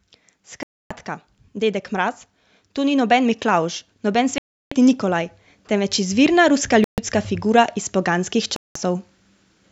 Skratka, Dedek Mraz, to ni noben Miklavž, noben sveti Nikolaj, temveč izvirna ruska ljudska figura iz poganskih časov.